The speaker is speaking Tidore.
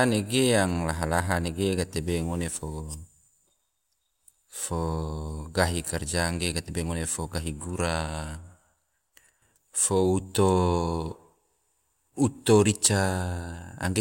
nege yang laha-laha nege, gatebe ngone fo gahi karja ge gatebe ngone fo gahi gura, fo uto rica, angge